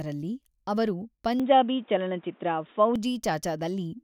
ಅವರು ಪಂಜಾಬಿ ಚಲನಚಿತ್ರ ಫೌಜಿ ಚಾಚಾದಲ್ಲಿ